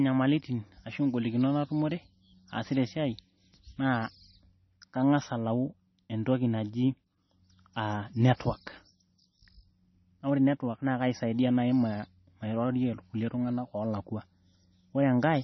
inyamalitin ashu ingolikinot natumore aasita esiai naa kang'as alau entoki naji aa network naa ore network naa kaisaidia naaji mairorie irkulie tung'anak oolakua ore enkay